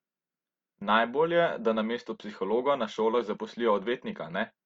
Najbolje, da namesto psihologa na šolah zaposlijo odvetnika ne?